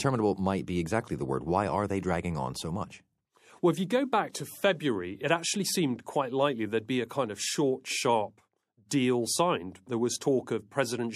Interminable might be exactly the word. Why are they dragging on so much? Well, if you go back to February, it actually seemed quite likely there'd be a kind of short, sharp deal signed. There was talk of President